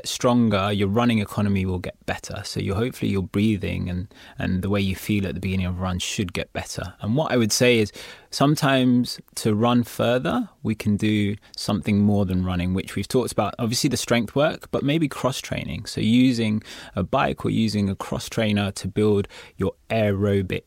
stronger, your running economy will get better. So you hopefully your breathing and, and the way you feel at the beginning of a run should get better. And what I would say is sometimes to run further, we can do something more than running, which we've talked about. Obviously the strength work, but maybe cross training. So using a bike or using a cross trainer to build your aerobic